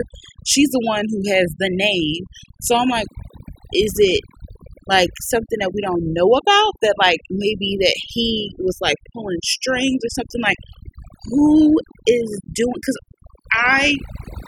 She's the one who has the name. So I'm like, is it like something that we don't know about that like maybe that he was like pulling strings or something like who is doing because i